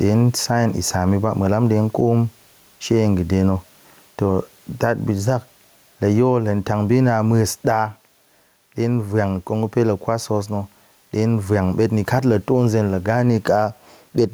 ɗe sa hen yisam yi ba, mualam ɗe koom she i nga̱de na̱, to tat bit zak, la yol hen tang bi na̱ a mues ɗa ɗe vwang kong ga̱pe la kwas hoos na̱, ɗe vwang bet na̱ kat la too nzen la gane kat bet